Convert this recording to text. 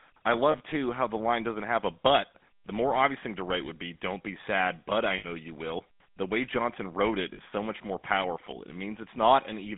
I love, too, how the line doesn't have a but. The more obvious thing to write would be, Don't be sad, but I know you will. The way Johnston wrote it is so much more powerful. It means it's not an either